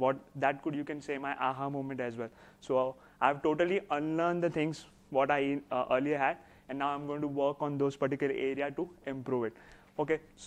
what that could, you can say my aha moment as well. So uh, I've totally unlearned the things what I uh, earlier had, and now I'm going to work on those particular area to improve it. Okay,